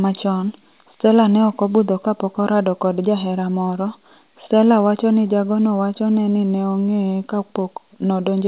machon, Stella neokobudho kapokorado kod jahera moro, Stella wacho ni jagono wachone ni nenong'eye ka pok nodonjo